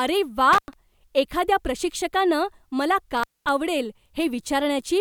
अरे व्वा! एखाद्या प्रशिक्षकानं मला काय आवडेल हे विचारण्याची